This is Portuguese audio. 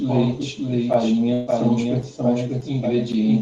Ovos? leite e farinha são os principais ingredientes